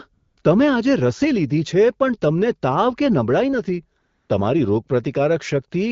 તમે આજે રસી લીધી છે પણ તમને તાવ કે નબળાઈ નથી. તમારી રોગપ્રતિકારક શક્તિ